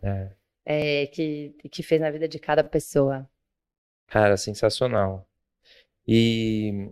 é. É, que, que fez na vida de cada pessoa. Cara, sensacional. E